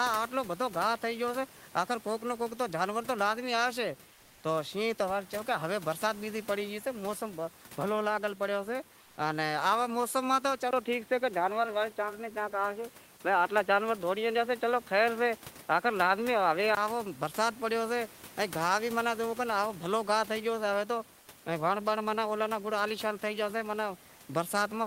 آتلو بدہو گاہ تھئی سئے آخر کوہک ناں کوہک جانور تو لازمی آوشے، تو شینہں کہے کہ ہوے برسات بیزی پڑی گئی سئے موسم بھلو لاگل پڑیو سے آن آئو موسم ماہ تو چلو ٹھیک سے پر جانور چاں نی چاں آوی زاشیں آتلا جانور دہوڑی گیاسے چلو خیر سے آخر لازمی ہوے آوو برسات پڑیو سے گاہ بھی بھلو تھئی گیو سے، ہنڑ بنڑ ماناں عالیشان تھئی گیا سیں برسات ماہ